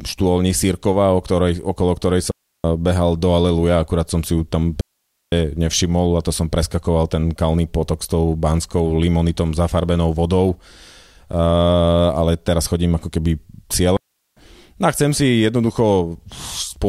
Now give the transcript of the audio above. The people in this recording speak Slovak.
štôlni Sírkova, o ktorej, okolo ktorej som behal do Aleluja, akurát som si ju tam pri nevšimol a to som preskakoval ten kalný potok s tou banskou limonitom zafarbenou vodou Eh, ale teraz chodím ako keby cieľene. No a chcem si jednoducho